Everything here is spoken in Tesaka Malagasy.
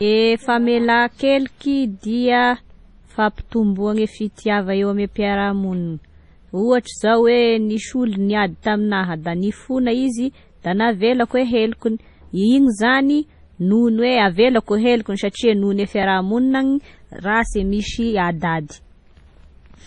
E famelan-keloky dia fampitomboagne fitiava eo ame mpiara-monina, ohatry zao hoe nisy olo niady taminaha, da nifona izy, da navelako e helokiny, igny zany noho ny hoe avelako helokiny satria noho ny fiaraha-monina rasy e misy adiady.